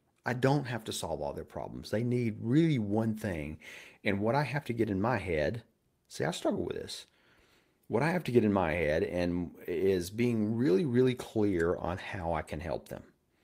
I don't have to solve all their problems. They need really one thing, and what I have to get in my head. See, I struggle with this what I have to get in my head and is being really, really clear on how I can help them.